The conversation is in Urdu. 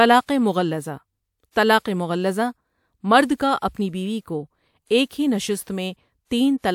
طلاقِ مُغَلَّظہ طلاق مغلظہ مرد کا اپنی بیوی کو ایک ہی نشست میں تین